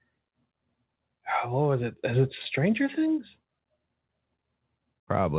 Oh, what was it? Is it Stranger Things? Probably.